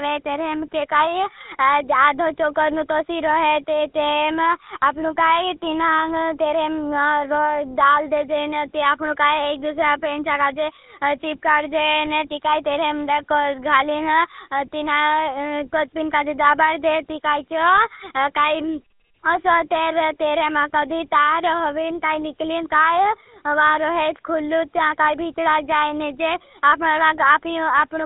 आवे तरहें चे। काई जाधो चोकर नो तोसी रोहे। ते तरहें आपनो काई तीनां तरहें डाल देजेन। ती आपनो काई एक दूसरा पेंचा काजे चीप काड़ जेन ती काई तरहें डेखालिन। त तॉच्पिन काई जाबर जे ती काई चो काई असर तरहें तरहें काई निकलिन काई वा रोहेश खुलूच चाए। काई भीचड़ा जाएन चे आपनो